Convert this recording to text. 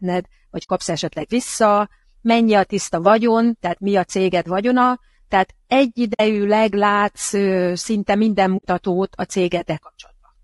vagy kapsz esetleg vissza, mennyi a tiszta vagyon, tehát mi a céged vagyona, tehát egyidejűleg látsz ö, szinte minden mutatót a cégedre kapcsolatban.